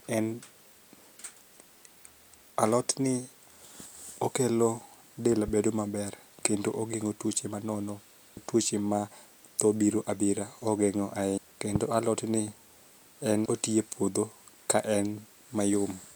en alot ni okelo del bedo maber kendo ogeng'o tuoche manono tuoche ma tho biro abira ogeng'o ahinya kendo alot ni en oti e puodho ka en mayom.